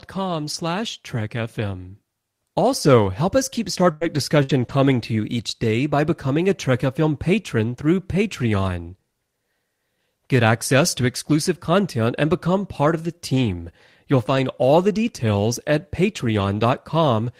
slash trekfm. Also, help us keep Star Trek discussion coming to you each day by becoming a Trek FM patron through Patreon. Get access to exclusive content and become part of the team – You'll find all the details at patreon.com